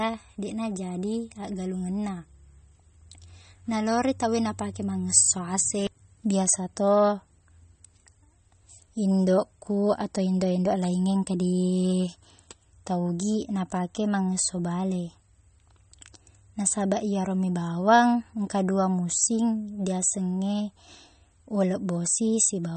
deqna jadi aggalungenna. Nalori tau e napake mangngesso ase. Biasa to indoqku ato indoq-indoq laing e engka di tau Ogiq, napake mangngesso bale. Nasabaq, iyaromi bawang engka dua mussing diaseng e uleng bosi